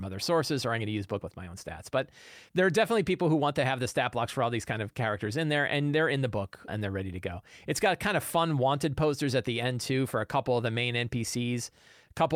other sources, or I'm going to use books with my own stats. But there are definitely people who want to have the stat blocks for all these kind of characters in there, and they're in the book and they're ready to go. It's got kind of fun wanted posters at the end too for a couple of the main NPCs couple